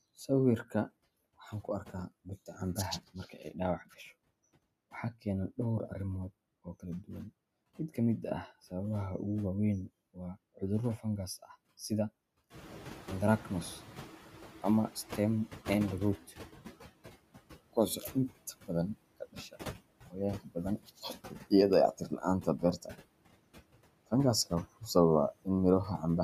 Sawirka waxan ku arka mirta cambaha marka ay dhaawac gasho waxaa keeni kara dhowr arrimood oo kala duwan. Mid ka mid ah sababaha ugu waaweyn waa cudurro fangas ah sida Anthracnose ama Stem end rot, kuwaas oo inta badan ka dhasha qoyaanka badan iyo dayactir la'aanta beerta. Fangasku wuxuu sababi karaa in miro cambaha